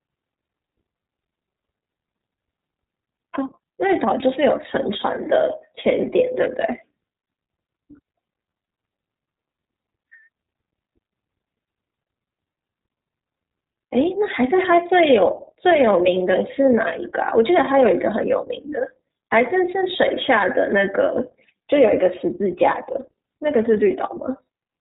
啊，绿岛就是有沉船的潜点，对不对？诶，那还是它最有最有名的是哪一个啊？我记得它有一个很有名的，还是是水下的那个，就有一个十字架的，那个是绿岛吗？